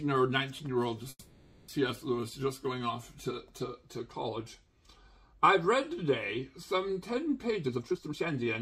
or 19-year-old C.S. Lewis just going off to, to, to college. I've read today some 10 pages of Tristram Shandy, and